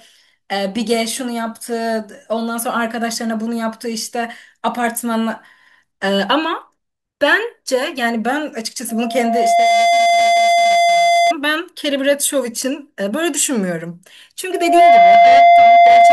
e, Bige şunu yaptı ondan sonra arkadaşlarına bunu yaptı işte apartmanla E, ama bence yani ben açıkçası bunu kendi işte yakın bir kız arkadaşıma da sormuştum. Ben Carrie Bradshaw için e, böyle düşünmüyorum. Çünkü dediğin gibi hayattan gerçekçi